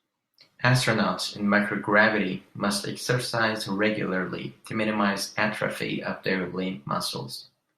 Astronauts in microgravity must exercise regularly to minimize atrophy of their limb muscles.